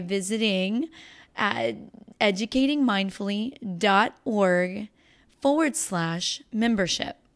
visiting at educatingmindfully.org forward slash membership